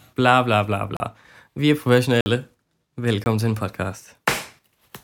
bla, bla, bla, bla. Vi er professionelle. Velkommen til en podcast.